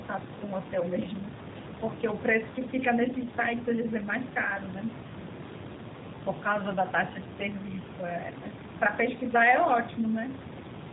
contato com o hotel mesmo, porque o preço que fica nesses sites às vezes é mais caro, né? por causa da taxa de serviço. É. Mas para pesquisar é ótimo, né?